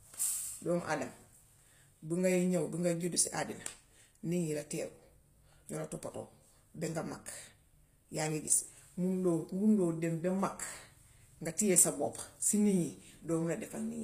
Doom-aadama, bi ngaay ñów, bi ngaay juddu si àddina, ñingi la teeru di la toppatoo be nga mag, yaa ngi gis. Mun loo mun loo dem ba mag nga tiye sa boppa si nit ñi. Doo mun a defek nit